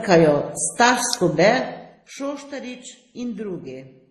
trkajo Staš Skube, Šoštarič in drugi.